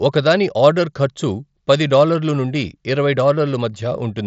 ఒకదాని ఆర్డర్ ఖర్చు పది డాలర్లు నుండి ఇరవై డాలర్లు మధ్య ఉంటుంది.